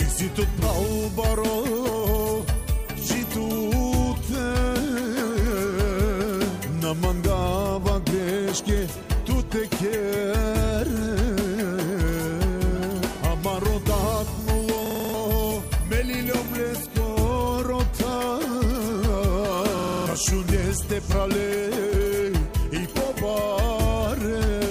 Isi tut pau baron teker Amaro datnulo Melilom leskorota Taşun este prales